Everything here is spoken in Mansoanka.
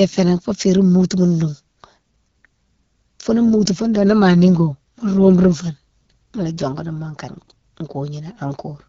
fénan fé férine moutou ma noung. Foune moutou foune ni ma nigo roume rime foni mola diongouni mokane kognini an koure.